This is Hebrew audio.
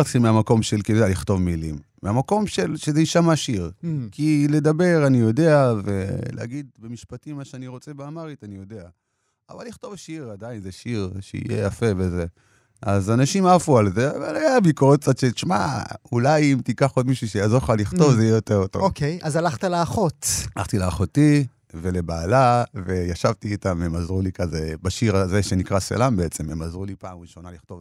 מהמקום של, כאילו, לכתוב מילים, מהמקום של, שזה יישמע שיר. Mm. כי לדבר אני יודע, ולהגיד במשפטים מה שאני רוצה באמרית אני יודע. אבל לכתוב שיר, עדיין זה שיר, שיהיה יפה וזה. אז אנשים עפו על זה, אבל היה ביקורת קצת של, שמע, אולי אם תיקח עוד מישהו שיעזור לך לכתוב, mm. זה יהיה יותר טוב. אוקיי, okay, אז הלכת לאחות. הלכתי לאחותי, ולבעלה, וישבתי איתם, הם עזרו לי כזה, בשיר הזה שנקרא סלאם בעצם, הם עזרו לי פעם ראשונה לכתוב